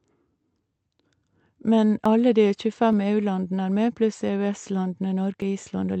Men alle de 25 EU-landene er med, pluss EØS-landene Norge, Island og